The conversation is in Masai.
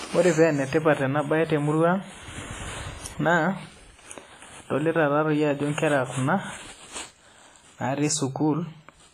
Ore pee enetipat ena mbae temurua ang edolita Ajo Nkera Kuna